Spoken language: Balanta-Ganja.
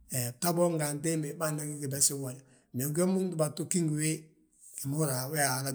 he, jyoo gembe gdúba tu gí ngi wiyi. Gima húra ge Haala